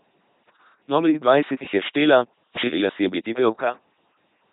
Dobrih dvajset jih je štela, želela si je biti pevka.